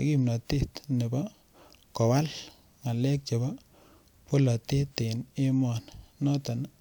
kimnatet nebo kowal ngalek chebo bolatet en emoni noton